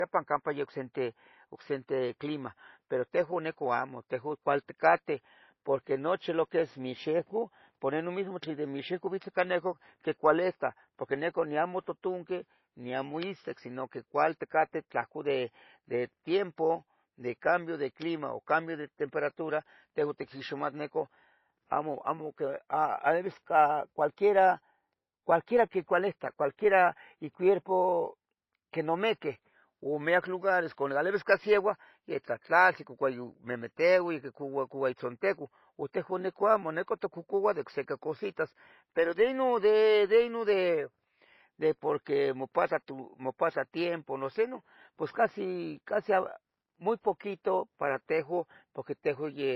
campa yocsente, yocsente clima. Pero tejun nican amo, tehuan nican cuali ticateh, porque nochi lo que es mixehcoh, por enon mismo tlen de mixehco cuanehco, quecualeta porqui nican ni amo totunqui ni amo itztic, sino cuali ticateh tlahco de tiempo de cambio de clima o cambio de temperatura tehuan tiquixmatneco amo alevis, cualquiera, cualquiera que cualihta, cualquiera icuierpo quenomiquih o miyac lugares como lalevis casieua yeh tlatlasi, quicocoua memehteua, quicocoua itzonticon, uan tejuan nican amoh, nican quincocoua de ocsiqui cositas. pero de Inon, de Inon de porque mopatla tiempo noso inoh, pos casi muy poquito para tejun porque tejuan